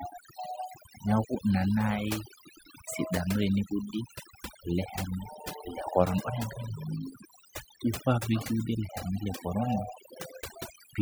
neeku Ina naaji esidano enikiudi ele shani le korona. ore enkae kifaa pee kiudi ele Shani, le corona